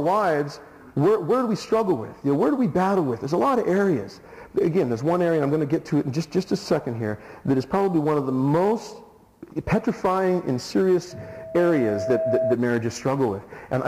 wives, where, where do we struggle with? You know, where do we battle with? There's a lot of areas. Again, there's one area, and I'm going to get to it in just, just a second here, that is probably one of the most petrifying and serious areas that, that, that marriages struggle with. And,